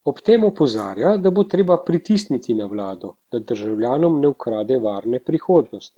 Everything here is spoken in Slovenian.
Ob tem opozarja, da bo treba pritisniti na vlado, da državljanom ne ukrade varne prihodnosti.